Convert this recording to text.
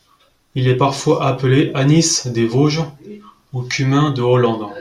Il est parfois appelé anis des Vosges ou cumin de Hollande.